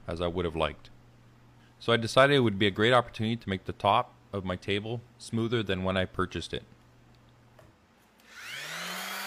as I would have liked. So I decided it would be a great opportunity to make the top of my table smoother than when I purchased it.